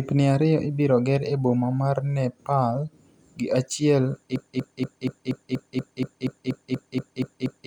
Yepni ariyo ibiro ger e boma mar Nepal gi achiel